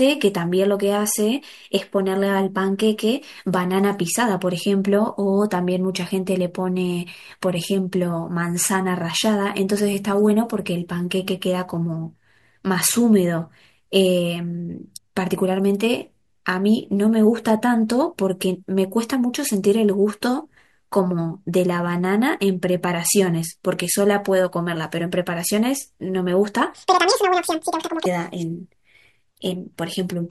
que también lo que hace es ponerle al panqueque banana pisada, por ejemplo, o también mucha gente le pone, por ejemplo, manzana rallada. Entonces está bueno porque el panqueque queda como más húmedo. Eh, particularmente a mí no me gusta tanto porque me cuesta mucho sentir el gusto como de la banana en preparaciones, porque sola puedo comerla, pero en preparaciones no me gusta pero también es una buena opción si te gusta cómo queda en, en, por ejemplo, un